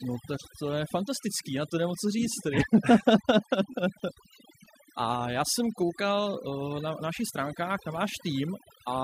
No tak to je fantastický, na to nemám co říct tedy. a já jsem koukal na, eh, na našich stránkách, na váš tým